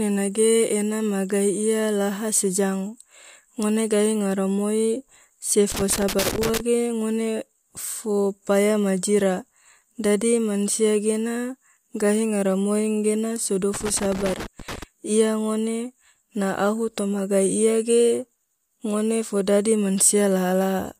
nena ge ene ma gai iya laha se jang, ngone gahi ngaramoi se fo sabar ua ge ngone fo paya majira, dadi mansia gena gahi ngaramoi engena so dofu sabar, ia ngone na ahu toma gai iya ge ngone fo dadi mansia laha-laha.